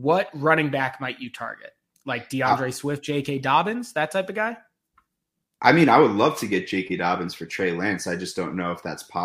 what running back might you target? Like D'Andre uh, Swift, J.K. Dobbins, that type of guy? I mean, I would love to get J.K. Dobbins for Trey Lance. I just don't know if that's